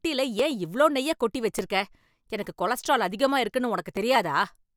ரொட்டில ஏன் இவ்ளோ நெய்ய கொட்டி வச்சிருக்க, எனக்கு கொலஸ்ட்ரால் அதிகமா இருக்குனு உனக்கு தெரியாதா?